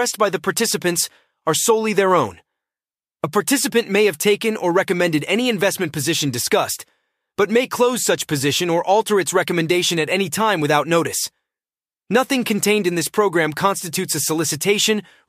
by the participants are solely their own. A participant may have taken or recommended any investment position discussed, but may close such position or alter its recommendation at any time without notice. Nothing contained in this program constitutes a solicitation,